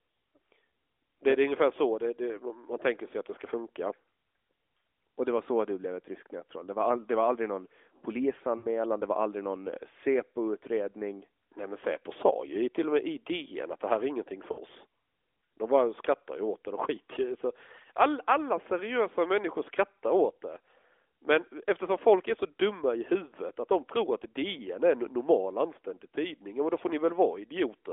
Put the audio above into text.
Det, det är ungefär så det, det, man tänker sig att det ska funka. Och det var så du blev ett ryskt nättroll. Det var, det var aldrig någon polisanmälan, det var aldrig någon Säpo-utredning. Eh, Nej, men Säpo sa ju till och med i DN att det här är ingenting för oss. De bara skrattar ju åt det, de skiter ju så all, Alla seriösa människor skrattar åt det. Men eftersom folk är så dumma i huvudet att de tror att DN är en normal anständig tidning, ja, men då får ni väl vara idioter.